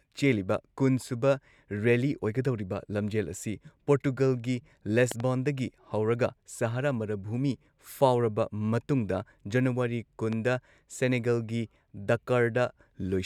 ꯆꯦꯜꯂꯤꯕ ꯀꯨꯟꯁꯨꯕ ꯔꯦꯂꯤ ꯑꯣꯏꯒꯗꯧꯔꯤꯕ ꯂꯝꯖꯦꯜ ꯑꯁꯤ ꯄꯣꯔꯇꯨꯒꯜꯒꯤ ꯂꯦꯁꯕꯣꯟꯗꯒꯤ ꯍꯧꯔꯒ ꯁꯍꯥꯔꯥ ꯃꯔꯚꯨꯃꯤ ꯐꯥꯎꯔꯕ ꯃꯇꯨꯡꯗ ꯖꯅꯋꯥꯔꯤ ꯀꯨꯟꯗ ꯁꯦꯅꯦꯒꯜꯒꯤ ꯗꯀꯔꯗ